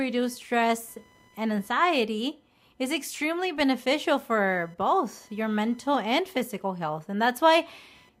reduce stress and anxiety is extremely beneficial for both your mental and physical health. And that's why